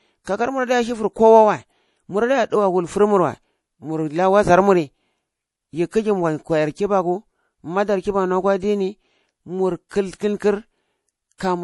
kakarmu da hivir kowa wa, marada ɗuwa wulfur wa mur la wazar muri yi kigyi koyar kibaku madar kibaku nam kwa di ni mur kilkirkil kamur